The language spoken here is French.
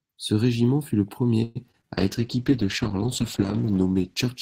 Ce régiment fut le premier à être équipé de chars lance-flammes nommés Churchill